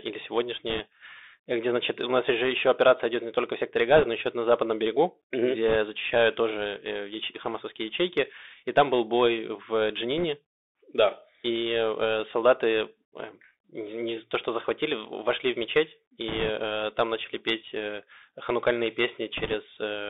или сегодняшняя, э, где, значит, у нас же еще операция идет не только в секторе газа, но еще на западном берегу, mm-hmm. где зачищают тоже э, яч... хамасовские ячейки, и там был бой в Джинине. Да. И э, солдаты э, не, не то что захватили, вошли в мечеть, и э, там начали петь э, ханукальные песни через э,